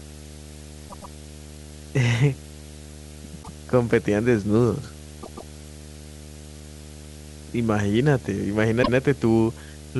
Competían desnudos. Imagínate, imagínate tú